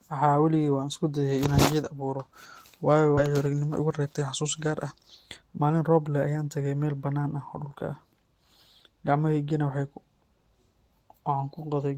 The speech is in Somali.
Haa, weligay waan isku dayay in aan geed abuuro, waana waayo-aragnimo igu reebtay xusuus gaar ah. Maalin roob leh ayaan tagay meel bannaan ah oo dhulka ah, gacmohaygana waxaan ku qoday